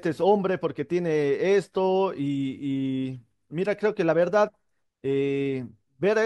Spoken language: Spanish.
es hombre porque tiene esto y, y mira, creo que la verdad, eh, ver a